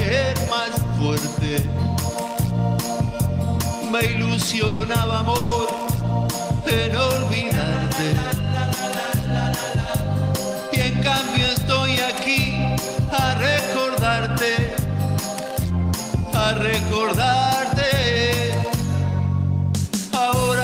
más fuerte ilusionaba amor en olvidarte. Y en cambio estoy aquí a recordarte, a recordarte. Ahora